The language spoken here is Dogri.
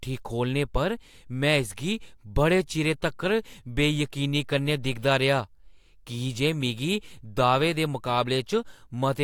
खोह्‌लने पर, में इसगी बड़े चिरे तक्कर बेयकीनी कन्नै दिखदा रेहा की जे मिगी दाह्‌वे दे मकाबले च मते